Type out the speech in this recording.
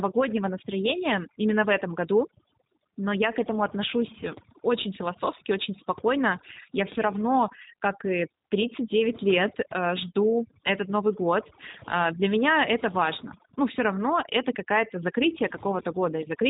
новогоднего настроения именно в этом году, но я к этому отношусь очень философски, очень спокойно. Я все равно, как и 39 лет, э, жду этот Новый год. Э, для меня это важно. Ну, все равно это какое-то закрытие какого-то года и закрытие